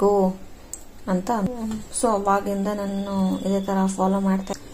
ಅಂತ ಸೊ ಅವಾಗಿಂದ ನಾನು ಇದೇ ಥರ ಫಾಲೋ ಮಾಡ್ತಾಯಿದ್ದೀನಿ